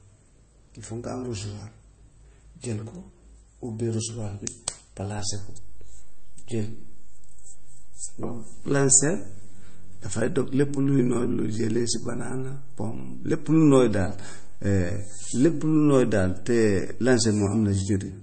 il faut nga am rasoir jël ko, ubbi rasoir bi placer ko jël lañset dafay dog lépp lu nooy luñ jëlee si banaana, pomme, lépp lu nooy daal lépp lu nooy daal te lañset moom am na si jotu